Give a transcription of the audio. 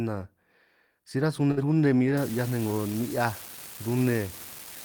si ranj sun nej rune min 'hiaj nej 'ngo ni'hiaj rune